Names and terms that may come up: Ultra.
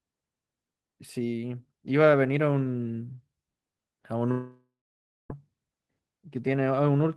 sí, iba a venir a un, a un que tiene a un ultra